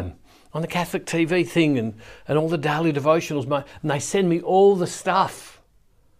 on the Catholic TV thing and, and all the daily devotionals, and they send me all the stuff.